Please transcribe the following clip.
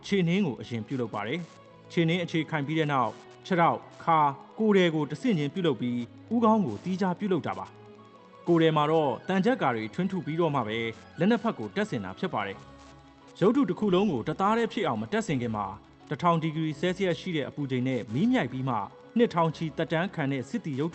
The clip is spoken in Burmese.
ခြေနှင်းကိုအရင်ပြုလုပ်ပါတယ်။ခြေနှင်းအခြေခံပြီးတဲ့နောက်ခြေထောက်ခါကိုယ်တဲကိုတဆင့်ချင်းပြုတ်လုပ်ပြီးဥကောင်းကိုတီးခြားပြုတ်လုပ်တာပါကိုယ်တဲမှာတော့တန်ကြက်ကာတွေထွန်းထူပြီးတော့မှပဲလက်နှစ်ဖက်ကိုတက်ဆင်တာဖြစ်ပါတယ်ရုပ်ထုတစ်ခုလုံးကိုတသားတည်းဖြစ်အောင်မတက်ဆင်ခင်မှာ1000ဒီဂရီဆဲလ်ဆီယပ်ရှိတဲ့အပူချိန်နဲ့မီးမြိုက်ပြီးမှ2000ချီတက်တန်းခံတဲ့စစ်တီရုပ်ထ